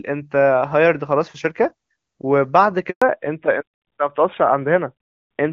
انت هايرد خلاص في شركة وبعد كده انت انت ما بتقفش عند هنا انت